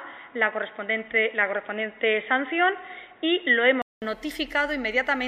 la correspondiente, la correspondiente sanción y lo hemos notificado inmediatamente